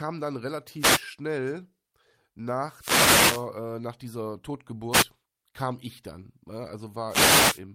kam dann relativ schnell nach dieser, äh, nach dieser Totgeburt kam ich dann. Ne? Also war dann im